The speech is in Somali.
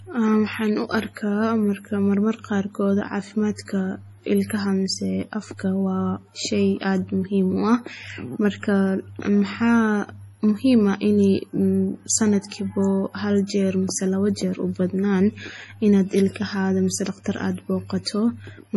Waxan u arka mar marka qarkod cafimadka ilkaha mise afka waa shey aad u muhim u ah, marka waxa muhim ah ini sanadki hal jeer mise labo jeer inad dhaqtar boqato.